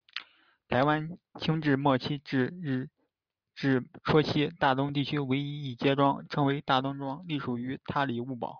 台湾清治末期至日治初期，大东地区为一街庄，称为「大东庄」，隶属于他里雾堡